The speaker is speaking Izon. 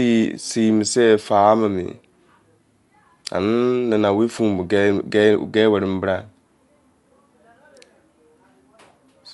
sei fa- mene ene nana owui fau-ka gei tuwa wereani bra,